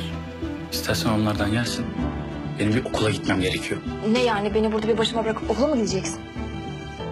İstersen onlardan yersin. Benim bir okula gitmem gerekiyor. Ne yani? Beni burada bir başıma bırakıp okula mı gideceksin?